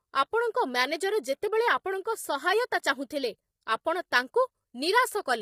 ଆପଣଙ୍କ ମ୍ୟାନେଜର ଯେତେବେଳେ ଆପଣଙ୍କ ସହାୟତା ଚାହୁଁଥିଲେ, ଆପଣ ତାଙ୍କୁ ନିରାଶ କଲେ।